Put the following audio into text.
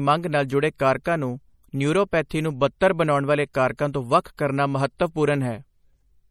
ਮੰਗ ਨਾਲ ਜੁੜੇ ਕਾਰਕਾਂ ਨੂੰ ਨਿਊਰੋਪੇਥੀ ਨੂੰ ਬੱਤਰ ਬਣਾਉਣ ਵਾਲੇ ਕਾਰਕਾਂ ਤੋਂ ਵੱਖ ਕਰਨਾਂ ਮਹੱਤਵਪੂਰਨ ਹੈ।